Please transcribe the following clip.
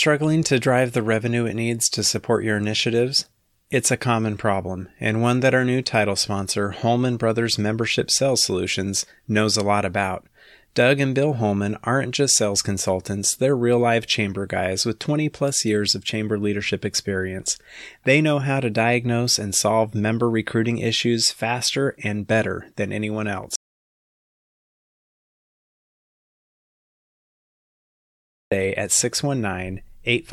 struggling to drive the revenue it needs to support your initiatives? It's a common problem, and one that our new title sponsor, Holman Brothers Membership Sales Solutions, knows a lot about. Doug and Bill Holman aren't just sales consultants, they're real life chamber guys with 20 plus years of chamber leadership experience. They know how to diagnose and solve member recruiting issues faster and better than anyone else, today at 619